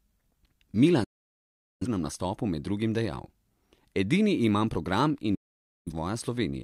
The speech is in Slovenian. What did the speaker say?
Milan polurnem nastopu med drugim dejal: 'Edini imam program in razvoja Slovenije.